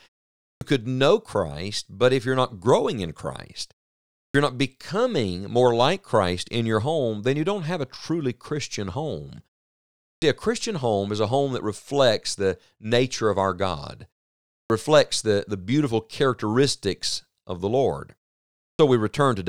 could know Christ, but if you're not growing in Christ, you're not becoming more like Christ in your home, then you don't have a truly Christian home. see, a Christian home is a home that reflects the nature of our God, reflects the, the beautiful characteristics of the Lord. And so we return today